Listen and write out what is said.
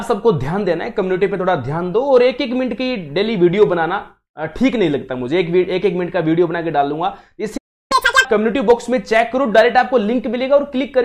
सबको ध्यान देना है कम्युनिटी पे थोड़ा ध्यान दो और एक एक मिनट की डेली वीडियो बनाना ठीक नहीं लगता मुझे एक एक एक मिनट का वीडियो बना के डाल दूंगा इससे अच्छा कि आप कम्युनिटी बॉक्स में चेक करो डायरेक्ट आपको लिंक मिलेगा और क्लिक